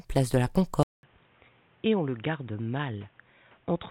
place de la Concorde. Et on le garde mal. Entre